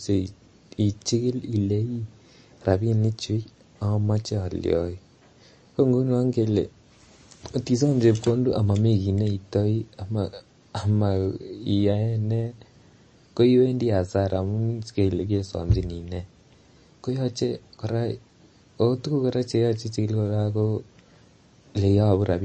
ichikil ile rabinik chu, amache alionji. Ko nguno ngele, kotisom chepkondok amamii kiy neiitioi, ama-ama iyae nee, koiwendi asara amu sikele kesomchini nee. Koyache kora, ako tuguk cheyache ichikil kora ko ole iyogu